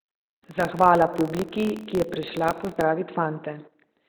Zahvala publiki, ki je prišla pozdravit fante.